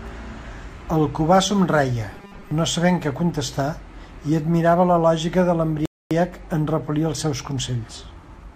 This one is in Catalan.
El Cubà somreia, no sabent què contestar, i admirava la lògica de l'embriac en repel·lir els seus consells.